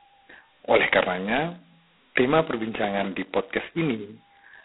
Oleh karenanya, tema perbincangan di podcast ini